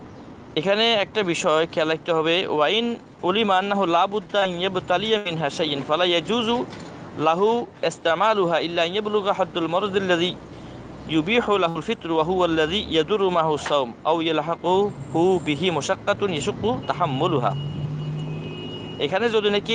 এখানে একটা বিষয় খেয়াল রাখতে হবে ওয়াইন উলিমান্নাহ লাবুদ্দা তালিয়া মিন হাসাইন ফালাইয়া জুজু লাহু ইস্তামালুহা ইল্লা ইয়াবলুগা হাদ্দুল মরদিল্লাযী يبيح له الفطر وهو الذي يدر معه الصوم হু বিহি به مشقة يشق تحملها এখানে যদি নাকি